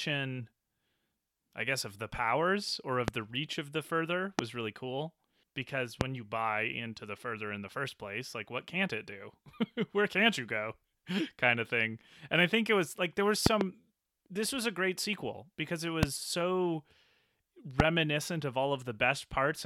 I guess, of the powers or of the reach of the further was really cool because when you buy into the further in the first place, like what can't it do? Where can't you go? kind of thing. And I think it was like there was some this was a great sequel because it was so reminiscent of all of the best parts